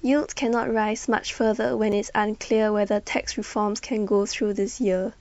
yields cannot rise much further when IT is unclear whether tax reforms can go through this year